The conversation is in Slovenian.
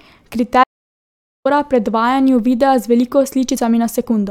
Kriterij podpora predvajanju videa z veliko sličicami na sekundo.